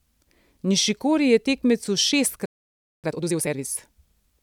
Nišikori je tekmecu šestkrat odvzel servis.